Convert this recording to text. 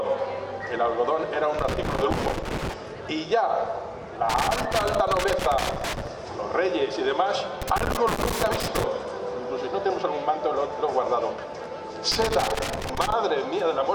El algodón era un artículo de lujo. Y ya, la alta, alta nobleza, los reyes y demás, algo lo nunca ha visto. Incluso si no tenemos algún manto, lo, lo guardado. Seda, madre mía del amor